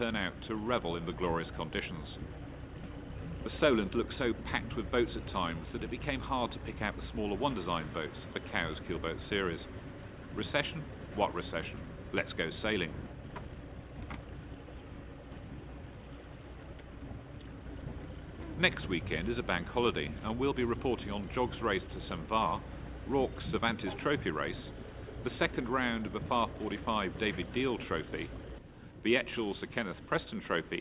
turn out to revel in the glorious conditions. The Solent looked so packed with boats at times that it became hard to pick out the smaller one design boats the Cowes Keelboat Series. Recession? What recession? Let's go sailing. Next weekend is a bank holiday and we'll be reporting on JOG's race to St Vaast RORC's Cervantes Trophy race, the second round of the Farr 45 David Deal Trophy, the Etchell Sir Kenneth Preston Trophy,